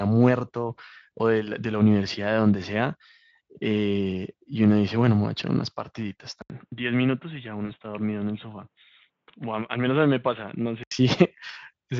muerto o de la, de la universidad, de donde sea, eh, y uno dice, bueno, me voy a echar unas partiditas, están 10 minutos y ya uno está dormido en el sofá. O a- al menos a mí me pasa, no sé si